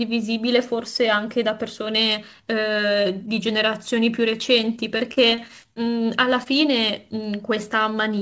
condivisibile forse anche da persone eh, di generazioni più recenti, perché mh, alla fine mh, questa mania